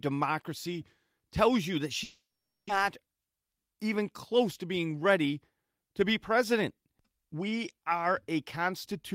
democracy tells you that she not even close to being ready to be president. We are a constitutional